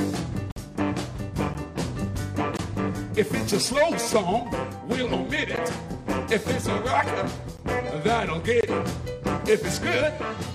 If it's a slow song, we'll omit it. If it's a rocker, That'll get it. If it's good,